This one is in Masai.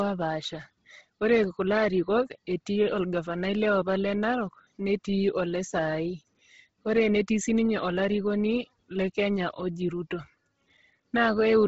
opaasha ore kulo arikok etii olgavanai liapa le narok netii ole sai ore netii sininye olarikoni le kenya oji Ruto naa keutu